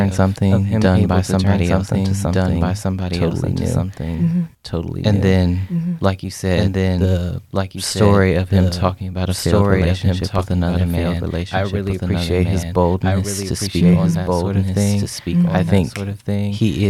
of of him able to turn something done by somebody else into something totally new. Mm-hmm. And then, like you said, the story of him talking about a failed relationship with another man. I really appreciate his boldness to speak mm-hmm. on that sort of thing.